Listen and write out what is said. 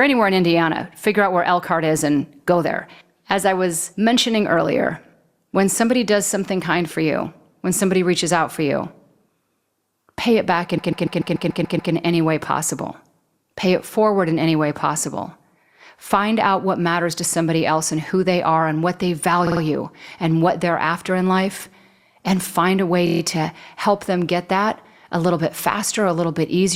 anywhere in Indiana, figure out where Elkhart is and go there. As I was mentioning earlier, when somebody does something kind for you, when somebody reaches out for you, pay it back in any way possible. Pay it forward in any way possible. Find out what matters to somebody else and who they are and what they value and what they're after in life, and find a way to help them get that a little bit faster, a little bit easier,